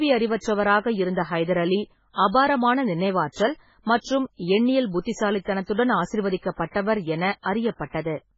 கல்வியறிவற்றவராக இருந்த ஹைதர் அலி, அபாரமான நினைவாற்றல் மற்றும் எண்ணியல் புத்திசாலித்தனத்துடன் ஆசிர்வதிக்கப்பட்டவர் என அறியப்பட்டது.